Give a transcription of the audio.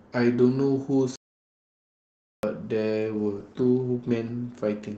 I don't know who but there were two men fighting